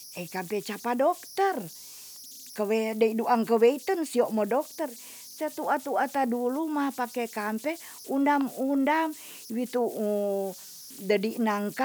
ei kampe ca pa dokter, kewe dei duang keweiten sio mo dokter, se tu'a tua ta dulu ma pake kampe undam undam wi tu de dik nang